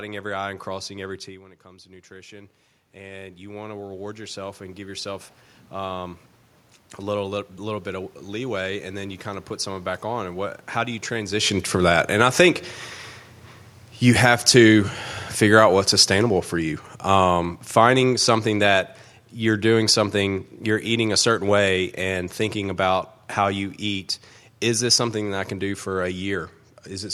every I and crossing every T when it comes to nutrition, and you want to reward yourself and give yourself um, a little, little, little bit of leeway, and then you kind of put someone back on. And what? How do you transition from that? And I think you have to figure out what's sustainable for you. Um, finding something that you're doing something, you're eating a certain way, and thinking about how you eat. Is this something that I can do for a year? Is it